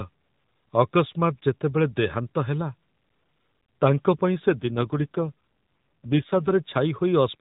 ଅକସ୍ମାତ୍ ଯେତେବେଳେ ଦେହାନ୍ତ ହେଲା, ତାଙ୍କ ପାଇଁ ସେ ଦିନଗୁଡ଼ିକ ବିଷାଦରେ ଛାଇ ହୋଇ